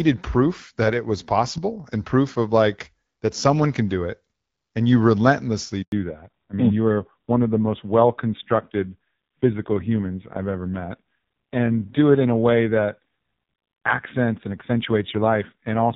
needed proof that it was possible and proof of like that someone can do it and you relentlessly do that. I mean, mm. you are one of the most well-constructed physical humans I've ever met and do it in a way that accents and accentuates your life and